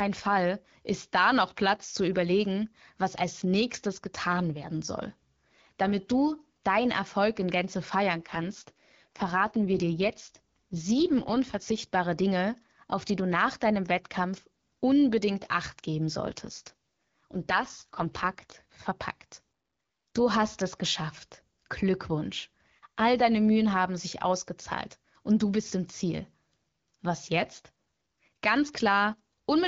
keinen Fall ist da noch Platz zu überlegen, was als nächstes getan werden soll. Damit du deinen Erfolg in Gänze feiern kannst, verraten wir dir jetzt sieben unverzichtbare Dinge, auf die du nach deinem Wettkampf unbedingt Acht geben solltest. Und das kompakt verpackt. Du hast es geschafft. Glückwunsch. All deine Mühen haben sich ausgezahlt und du bist im Ziel. Was jetzt? Ganz klar,